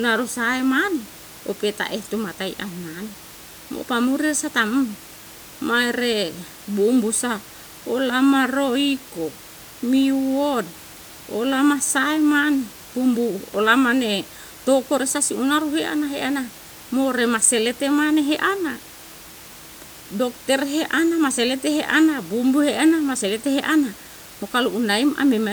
i an